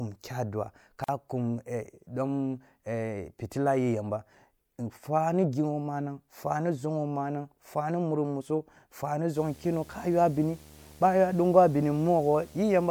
kum kya dnah, ka kum dom fitila ye yamba, fwa ni ghinwo manang, fwani zonwo manang, fwani muro muso, fwani zon keno ka ywa bino, bo ayo dungu a bini mogho yi yamba